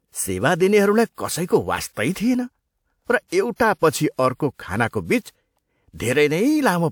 सेवा दिनेहरूलाई कसैको वास्तै थिएन र एउटापछि अर्को खानाको बिच धेरै नै लामो